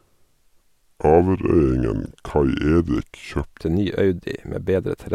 Averøyingen Kai Erik kjøpte ny Audi med bedre